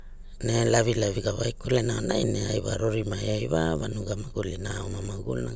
ne lavilavi ga wai kule na aonai ne ai wa rorimai ai wa vanuga magulina e oma ma guguluna